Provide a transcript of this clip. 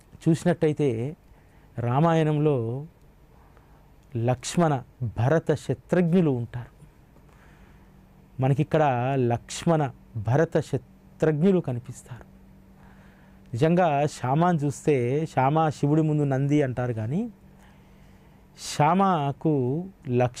చూసినట్టయితే రామాయణంలో లక్ష్మణ భరత శత్రుఘ్నులు ఉంటారు మనకిక్కడ లక్ష్మణ భరత శత్రుఘ్నులు కనిపిస్తారు నిజంగా శ్యామాను చూస్తే శ్యామ శివుడి ముందు నంది అంటారు కానీ శ్యామకు